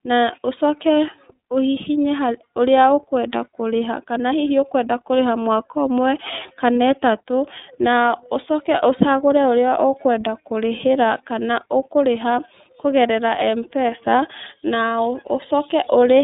na ũcoke ũhihinye ũrĩa ũkwenda kũrĩha kana hihi ũkwenda kũrĩha mwaka ũmwe kana ĩtatũ na ũcoke ũcagũre ũrĩa ũkwenda kũrĩha kana ũkwenda kũrĩha na Mpesa na ũcoke ũhũrĩre